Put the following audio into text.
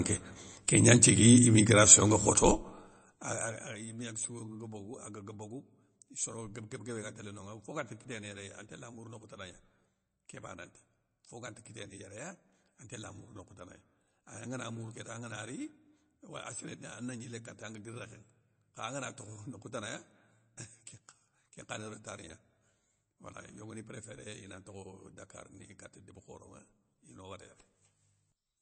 manké, kén gnan nthigui immigration nga khoto, ahh iméyaksso ga bogou, aga ba bogou, issoro guéb guébé ga télé nonŋa fo ganta kiténé yéréya antéla mourou nokhou tanan gna, kébani ta, fo ganta kiténé yéréya an ntéla mourou nokhou tanaya, an ngana mourou kéta angana ri, wé assiréniya ana gnilé kata nguir rékhé kha angana tokhou nokhou tanaya, kén nkha kén nkha ni retar gna, wala i yogoni préféré, ina ntokho dakar ni, kata déb khoronŋa, ino war yéré.